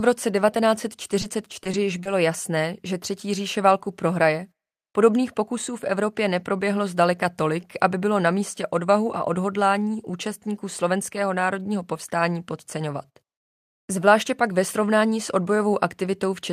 v roce 1944 již bylo jasné, že Třetí říše válku prohraje, podobných pokusů v Evropě neproběhlo zdaleka tolik, aby bylo na místě odvahu a odhodlání účastníků slovenského národního povstání podceňovat. Zvláště pak ve srovnání s odbojovou aktivitou v